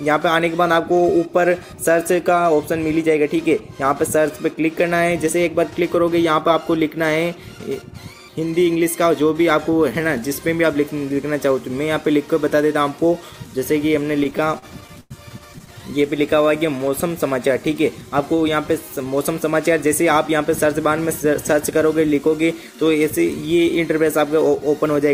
यहाँ पे आने के बाद आपको ऊपर सर्च का ऑप्शन मिल ही जाएगा ठीक है यहाँ पे सर्च पे क्लिक करना है जैसे एक बार क्लिक करोगे यहाँ पे आपको लिखना है हिंदी इंग्लिश का जो भी आपको है ना जिसमें भी आप लिख लिखना चाहो तो मैं यहाँ पे लिख कर बता देता हूँ आपको जैसे कि हमने लिखा ये पे लिखा हुआ है कि मौसम समाचार ठीक है आपको यहाँ पे मौसम समाचार जैसे आप यहाँ पे सर्च बार में सर्च करोगे लिखोगे तो ऐसे ये इंटरफेस आपका ओपन हो जाएगा